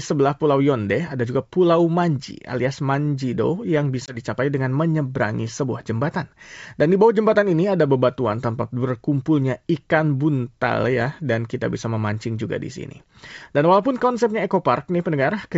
sebelah Pulau Yonde ada juga Pulau Manji alias Manjido yang bisa dicapai dengan menyeberangi sebuah jembatan. Dan di bawah jembatan ini ada bebatuan tempat berkumpulnya ikan buntal ya dan kita bisa memancing juga di sini. Dan walaupun konsepnya Eco Park nih pendengar,